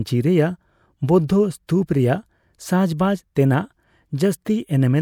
ᱥᱟᱸᱪᱤ ᱨᱮᱭᱟᱜ ᱵᱟᱳᱣᱫᱷᱚ ᱥᱛᱩᱯ ᱨᱮᱭᱟᱜ ᱥᱟᱡᱼᱵᱟᱡᱽ ᱛᱮᱱᱟᱜ ᱡᱟᱹᱥᱛᱤ ᱮᱱᱮᱢ ᱮ